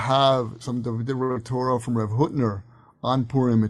have some Divrei Torah from Rev Hutner on Purim